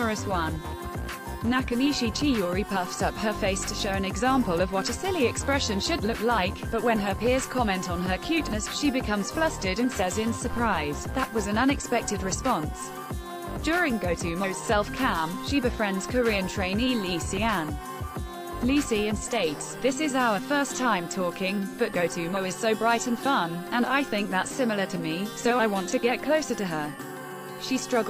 one. Nakanishi Chiyori puffs up her face to show an example of what a silly expression should look like, but when her peers comment on her cuteness, she becomes flustered and says in surprise, that was an unexpected response. During Goto Moe's self-cam, she befriends Korean trainee Lee Sian. Lisi and states, This is our first time talking, but Goto Moe is so bright and fun, and I think that's similar to me, so I want to get closer to her. She struggles